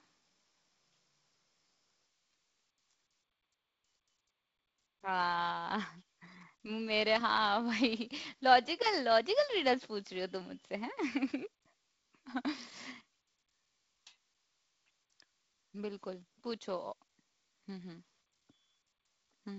हाँ मेरे हाँ भाई लॉजिकल लॉजिकल रीडर्स पूछ रही हो तुम मुझसे हैं बिल्कुल पूछो हम्म हम्म हम्म,